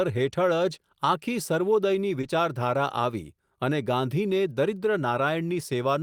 હેઠળજ, આખી સર્વોદયની વિચારધારા આવી, અને ગાંધીને દરિદ્ર નારાયણ ની સેવાનો